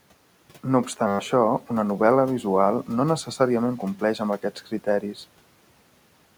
No obstant això, una novel·la visual no necessàriament compleix amb aquests criteris.